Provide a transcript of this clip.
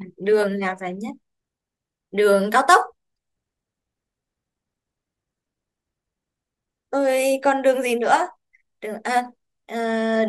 đường nào dài nhất đường cao tốc rồi còn đường gì nữa đường à, à,